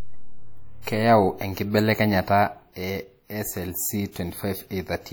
keyau enkibelekenyata e SLC25A38